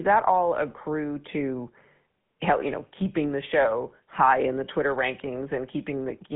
that all accrue to help, you know, keeping the show high in the Twitter rankings and keeping the, you